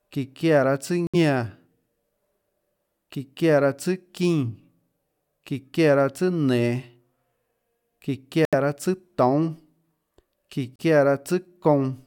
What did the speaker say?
çíã çiáã raâ tsùâ ñánã, çíã çiáã raâ tsùâ çínã, çíã çiáã raâ tsùâ nenå, çíã çiáã raâ tsùâ toúnâ, çíã çiáã raâ tsùâ kounã,